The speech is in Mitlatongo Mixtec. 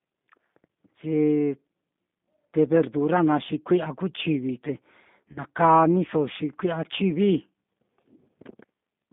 ye verdura naá xi kui'ya kuu chivi, te na kaaniso xi kui'ya chivi.